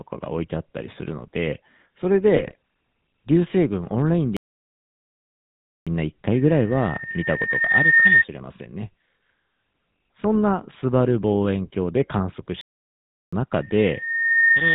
かが置いてあったりするので、それで、流星群オンラインでんな1回ぐらいは見たことがあるかもしれませんね。そんなスバル望遠鏡で観測し中で、これ